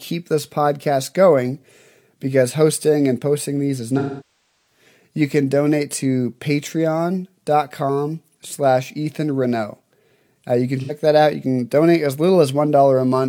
keep this podcast going, because hosting and posting these is you can donate to patreon.com slash Ethan Renoe. Uh, you can check that out. You can donate as little as $1 a month,